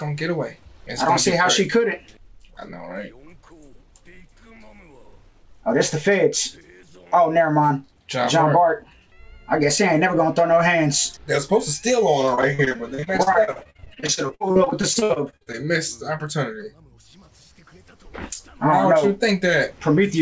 gonna get away. It's I don't see how she couldn't. I know, right? Oh, that's the feds. Oh, never mind. Jean, Jean Bart. Bart. I guess he ain't never gonna throw no hands. They're supposed to steal on her right here, but they messed right. up. They should have pulled up with the sub. They missed the opportunity. I don't, Why don't know. you think that? Prometheus